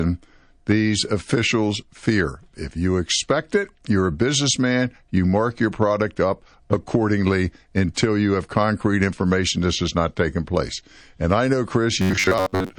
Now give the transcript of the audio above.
these officials fear. If you expect it, you're a businessman, you mark your product up accordingly until you have concrete information this has not taken place. And I know, Chris, you shop at,